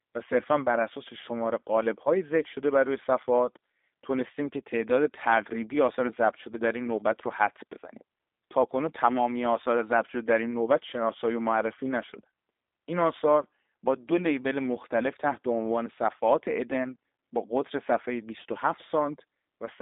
و صرفا بر اساس شماره قالب های ذکر شده بر روی صفحات تونستیم که تعداد تقریبی آثار ضبط شده در این نوبت رو حد بزنیم تا کنون تمامی آثار ضبط شده در این نوبت شناسایی و معرفی نشده این آثار با دو لیبل مختلف تحت عنوان صفحات ادن با قطر صفحه 27 سانت و